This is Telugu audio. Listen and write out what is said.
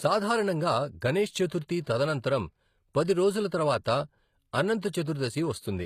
సాధారణంగా గణేష్ చతుర్థి తదనంతరం పది రోజుల తరువాత అనంత్ చతుర్దశి వస్తుంది.